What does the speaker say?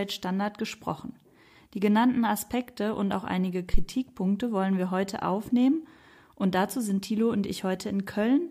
Fairtrade-Standard gesprochen. Die genannten Aspekte und auch einige Kritikpunkte wollen wir heute aufnehmen und dazu sind Thilo und ich heute in Köln